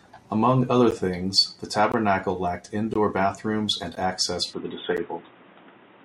Among other things, the Tabernacle lacked indoor bathrooms and access for the disabled.